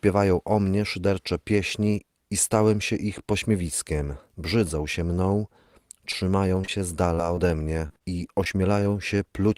śpiewają o mnie szydercze pieśni i stałem się ich pośmiewiskiem. Brzydzą się mną, trzymają się z dala ode mnie i ośmielają się pluć